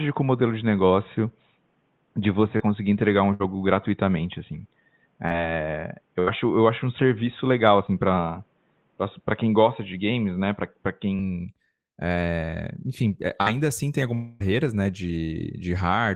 o modelo de negócio de você conseguir entregar um jogo gratuitamente, assim. É, eu, acho, eu acho um serviço legal, assim, pra, pra, pra quem gosta de games, né? Pra, pra quem... É, enfim, é, ainda assim tem algumas barreiras, né? De, de hardware,